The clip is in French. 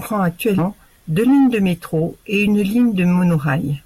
actuellement deux lignes de métro et une ligne de monorail.